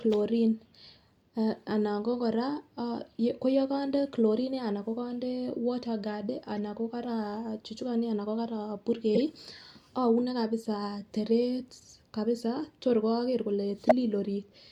chlorine anan ko Koraa yekinde chlorine ana yekonde water guard anan ko kara chuchukan nii ana ko karaburgey oune kabisa teret kabisa your okere ole tilil orit.